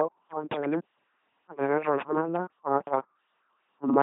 oontalip atareto iltung'anak oata